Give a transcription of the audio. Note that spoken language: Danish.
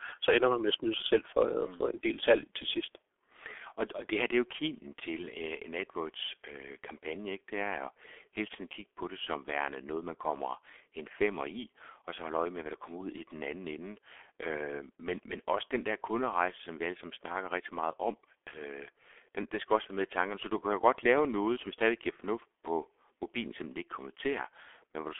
så ender man med at snyde sig selv for, øh, mm. for en del salg til sidst. Og, og det her, det er jo kimen til øh, en AdWords øh, kampagne, ikke? det er at hele tiden kigge på det som værende noget, man kommer en femmer i, og så holde øje med, hvad der kommer ud i den anden ende. Øh, men, men også den der kunderejse, som vi alle sammen snakker rigtig meget om, øh, den, den skal også være med i tankerne. Så du kan godt lave noget, som stadig giver fornuft på mobilen, som det ikke kommenterer, men hvor du så